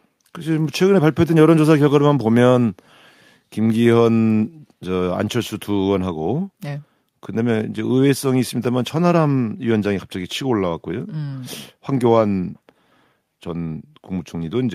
글쎄요. 뭐 최근에 발표된 여론조사 결과로만 보면 김기현 저 안철수 두 의원하고 네. 그다음에 이제 의외성이 있습니다만 천하람 위원장이 갑자기 치고 올라왔고요. 음. 황교안 전 국무총리도 이제